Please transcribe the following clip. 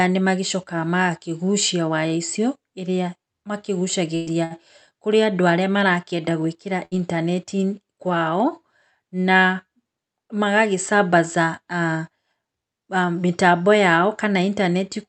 nĩmagĩcokaga magakĩgucia waya icio, iria makĩgucagĩria kũrĩa andũ arĩa marakĩenda gwĩkĩra intaneti kwao na magagĩ sambaza mĩtambo yao kana intaneti